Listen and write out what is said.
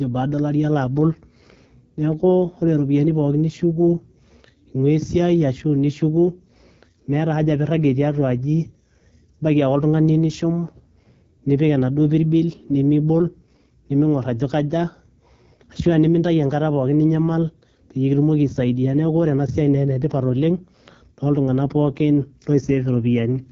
baada olari ilo abol niaku ore iropiyiani pookin nishuku ing'ua esiai ashu nishuku meeta haja pirragie tiatua aji ibaiki ake oltung'ani nishum nipik enaduo pirbil nimibol niming'orr ajo kaja ashua nimintai enkata pookin ninyamal peyie kitumoki aisaidia neku ore ena siai naa enetipat oleng toltung'anak pookin loi save iropiyiani.